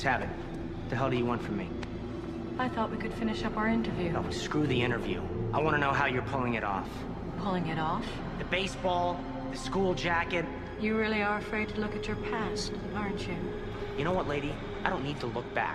have it. The hell do you want from me? I thought we could finish up our interview. No, screw the interview. I want to know how you're pulling it off. Pulling it off? The baseball, the school jacket. You really are afraid to look at your past, aren't you? You know what, lady? I don't need to look back.